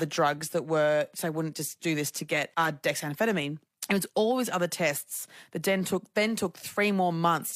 drugs that were, so I wouldn't just do this to get uh, dexamphetamine. It was always other tests that then took then took three more months